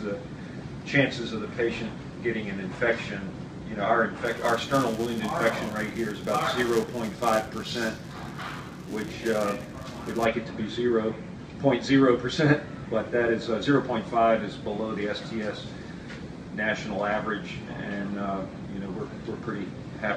the chances of the patient getting an infection. You know, our, infect, our sternal wound infection rate here is about 0.5%, which uh, we'd like it to be 0.0%, but that is uh, 0.5 is below the STS national average, and uh, you know we're we're pretty happy